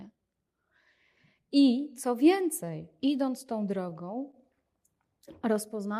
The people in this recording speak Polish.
I co więcej, idąc tą drogą, rozpoznając